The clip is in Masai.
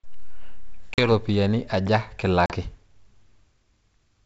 Keropiyiani aja kilaki?